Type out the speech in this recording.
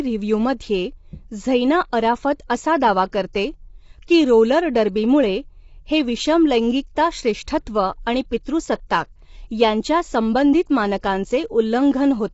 रिव्ह्यूमध्ये Zaina Arafat असा दावा करते की रोलर डर्बीमुळे हे विषमलैंगिकता श्रेष्ठत्व आणि पितृसत्ताक यांच्यासंबंधित मानकांचे उल्लंघन